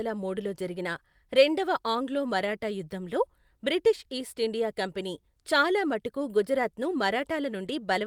మూడులో జరిగిన రెండవ ఆంగ్లో మరాఠా యుద్ధంలో, బ్రిటిష్ ఈస్ట్ ఇండియా కంపెనీ చాలా మటుకు గుజరాత్ను మరాఠాల నుండి